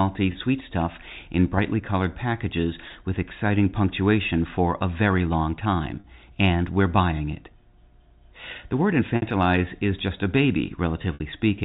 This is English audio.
salty, sweet stuff in brightly colored packages with exciting punctuation for a very long time, and we're buying it. The word infantilize is just a baby, relatively speaking.